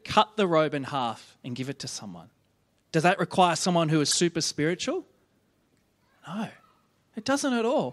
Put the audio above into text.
cut the robe in half and give it to someone? Does that require someone who is super spiritual? No, it doesn't at all.